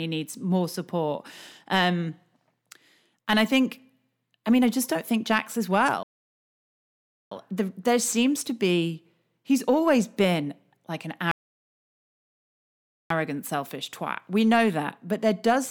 needs more support um, and i think i mean i just don't think jack's as well the, there seems to be he's always been like an arrogant, selfish twat. We know that, but there does